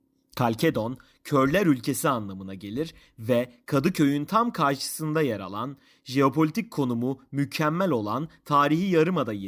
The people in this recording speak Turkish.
Kalkedon, körler ülkesi anlamına gelir ve Kadıköy'ün tam karşısında yer alan, jeopolitik konumu mükemmel olan tarihi yarımada